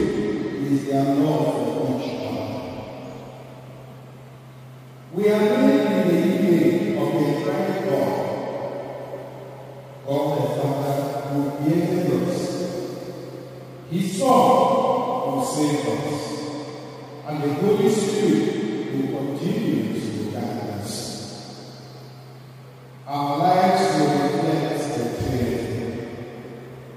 is their love us. And the Holy Spirit will continue to guide us. Our lives will reflect the faith.